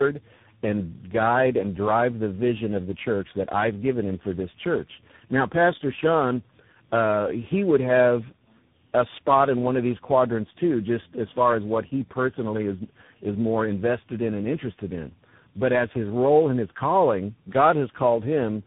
and guide and drive the vision of the church that I've given him for this church. Now, Pastor Sean, uh, he would have a spot in one of these quadrants too, just as far as what he personally is is more invested in and interested in. But as his role and his calling, God has called him